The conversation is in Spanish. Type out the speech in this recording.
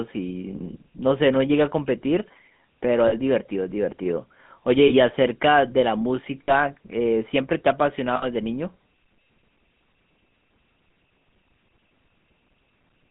y no sé, no llega a competir, pero es divertido, es divertido. Oye, y acerca de la música, eh, ¿siempre te ha apasionado desde niño?